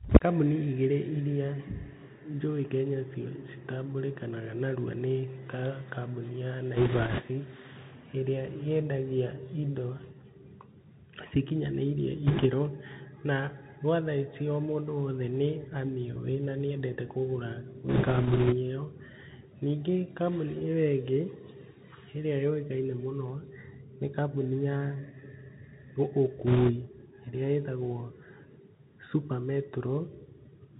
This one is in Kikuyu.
Kambũni igĩrĩ iria njũĩ Kenya citambũrĩkanaga narua nĩ ta kambũni ya Naivas, ĩrĩa yendagia indo cikinyanĩirie ikĩro na gwa thaa icio mũndũ woteh nĩamĩũwi na nĩendete kũgũra gwĩ kambũni ĩyo, ningĩ kambũni ĩyo ĩngĩ ĩrĩa yũĩkaine mũno nĩ kambũni ya ũkui, ĩrĩa ĩtagwo Super Metro,